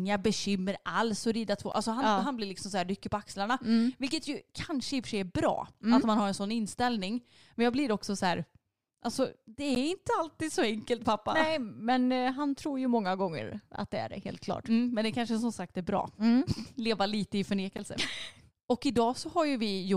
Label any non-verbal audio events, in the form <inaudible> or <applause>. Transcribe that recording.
bekymmer alls att rida två. Alltså han, ja. han blir liksom så här, rycker på axlarna. Mm. Vilket ju kanske i och för sig är bra, mm. att man har en sån inställning. Men jag blir också så här, Alltså det är inte alltid så enkelt pappa. Nej, men eh, han tror ju många gånger att det är det, helt klart. Mm, men det kanske som sagt är bra. Mm. Leva lite i förnekelse. <laughs> Och idag så har ju vi